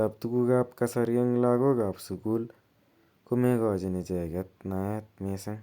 ab tukuk ab kasari eng lakok ab sukul komekochin icheket naet mising.